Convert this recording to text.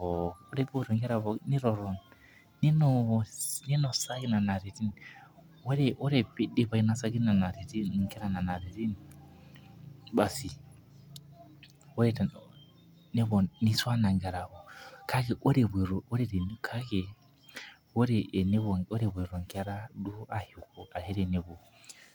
pooki, ore peipotu inkera pooki neinosaki nena nkatitin, ore peidim ainosaki nena atitin inkera nena atitin, basi neisuwaa inkera naa apuo kake ore epuoto, ore epuoto duo inkera aayeok,